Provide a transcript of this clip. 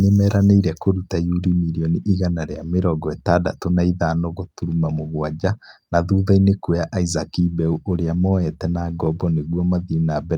nimeranĩire kuruta yurũ mirioni igana ria mirongo itandatu na ithano gaturumo mũgwanja na thuthaini kuoya Isaac Mbeu ũrĩa moete na ngombo nĩguo mathiĩ na mbere